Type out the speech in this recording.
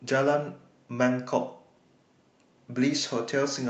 Jalan Mangkok Bliss Hotel